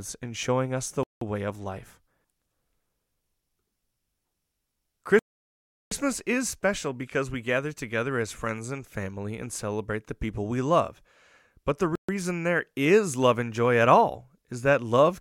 and showing us the way of life. Christmas is special because we gather together as friends and family and celebrate the people we love. But the reason there is love and joy at all is that love